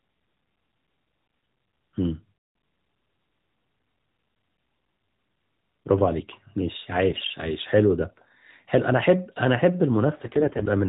برافو عليك مش عايش عايش حلو ده حلو انا احب انا احب المنافسة كده تبقى من